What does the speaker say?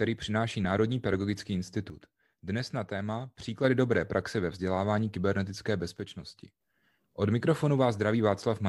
který přináší Národní pedagogický institut. Dnes na téma Příklady dobré praxe ve vzdělávání kybernetické bezpečnosti. Od mikrofonu vás zdraví Václav